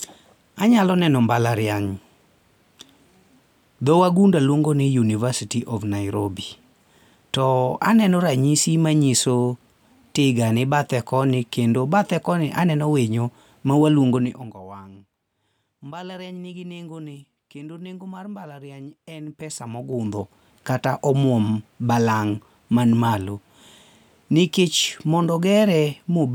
Anyalo neno mbalariany, dho wagunda luongo ni University of Nairobi, to aneno ranyisi manyiso tiga ni bathe koni kendo bathe koni aneo winyo ma waluongo ni ongowang'. Mbalariany nigi nengo ne kendo nengo mar mbalariany en pesa mogundho kata omuom, balang' man malo nmikech mond ogere mobed